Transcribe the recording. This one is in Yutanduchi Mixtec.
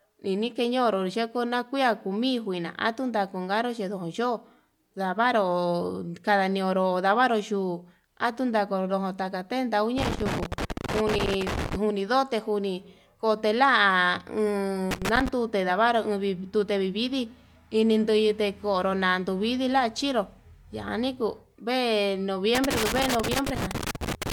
nikeñoro yakuna kuia kumii njuina atun nakonkaro xhedo'o yo'ó ndavaro, kandanionru ndavaro yuu ayunkadu ndodo tanda ten yauni ñe'e yuku njuni ndote njuni otela o'on ndandute la'a lavaru ndute vividi, inin nuyen tikodo nan tudivi lachinro yaniku vee noviembre nduu vee noviembre ján